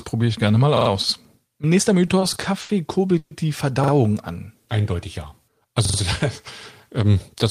probiere ich gerne mal aus. Nächster Mythos, Kaffee kurbelt die Verdauung an. Eindeutig ja. Also Ähm,